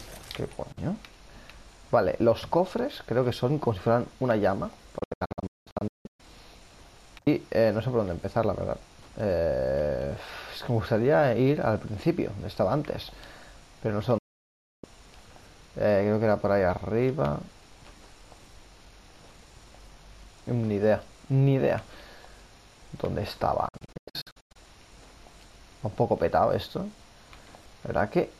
¿Qué coño? Vale, los cofres creo que son como si fueran una llama, porque tardan bastante. Y eh, no sé por dónde empezar, la verdad. Eh, es que me gustaría ir al principio, estaba antes, pero no sé dónde Eh, creo que era por ahí arriba. Mm, ni idea, ni idea. ¿Dónde estaba antes? Un poco petado esto. verdad que